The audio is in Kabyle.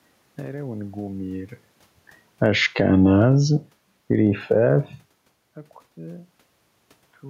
Arraw n Gumir: Ackanaz, Rifat akked